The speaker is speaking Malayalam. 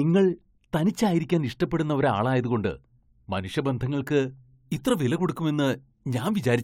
നിങ്ങൾ തനിച്ചായിരിക്കാൻ ഇഷ്ടപ്പെടുന്ന ഒരാളായതുകൊണ്ട്, മനുഷ്യബന്ധങ്ങൾക്ക് ഇത്ര വിലകൊടുക്കുമെന്ന് ഞാൻ വിചാരിച്ചില്ല